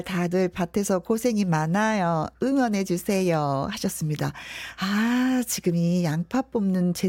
다들 밭에서 고생이 많아요. 응원해주세요. 하셨습니다. 아, 지금이 양파 뽑는